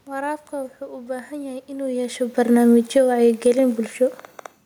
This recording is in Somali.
Waraabka wuxuu u baahan yahay inuu yeesho barnaamijyo wacyigelin bulsho.